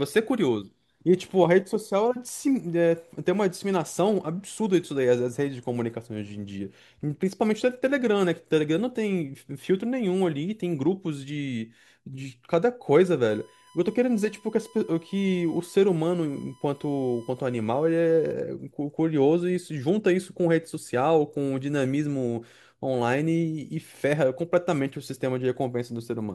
você é curioso. E, tipo, a rede social, ela dissemi- é, tem uma disseminação absurda disso daí, as, as redes de comunicação hoje em dia. E Principalmente o Telegram, né? Que o Telegram não tem f- filtro nenhum ali, tem grupos de, de cada coisa, velho. Eu tô querendo dizer, tipo, que, as pe- que o ser humano, enquanto, enquanto animal, ele é cu- curioso e isso- junta isso com rede social, com o dinamismo online e, e ferra completamente o sistema de recompensa do ser humano,